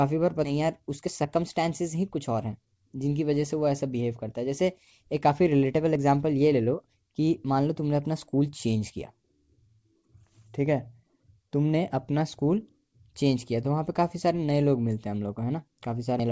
काफ़ी बार पता नहीं यार उसके सरकमस्टांसेस ही कुछ और हैं जिनकी वजह से वो ऐसा बिहेव करता है जैसे एक काफ़ी रिलेटेबल एग्जाम्पल ये ले लो कि मान लो तुमने अपना स्कूल चेंज किया ठीक है तुमने अपना स्कूल चेंज किया तो वहाँ पे काफ़ी सारे नए लोग मिलते हैं हम लोग को है ना काफ़ी सारे